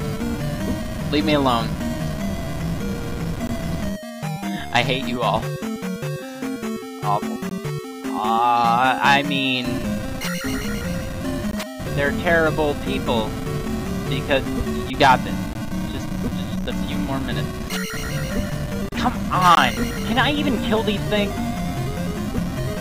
Leave me alone. I hate you all. Awful. Uh, I mean... They're terrible people. Because you got this. Just, just a few more minutes. Come on! Can I even kill these things?